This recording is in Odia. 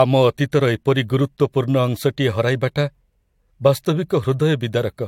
ଆମ ଅତୀତର ଏପରି ଗୁରୁତ୍ୱପୂର୍ଣ୍ଣ ଅଂଶଟିଏ ହରାଇବାଟା ବାସ୍ତବିକ ହୃଦୟବିଦାରକ।